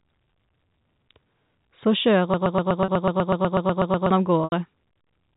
Så kjører av gårde.